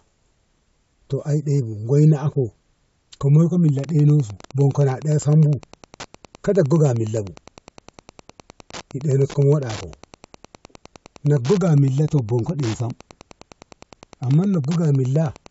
ai ehbu goina ako ko eiko milla ɗoino su bonko na ɗei sam bu ka doggo ga milla bu ɗenos ka ɗa ko ɗoggo ga milla toggo be sam amma leggo ga milla